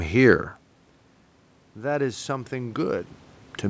here. That is something good to